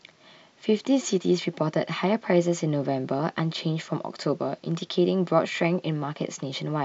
fifty cities reported higher prices in November unchanged from October indicating broad strength in markets nationwide